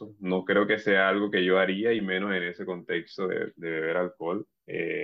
No creo que sea algo que yo haría y menos en ese contexto de, de beber alcohol. Eh,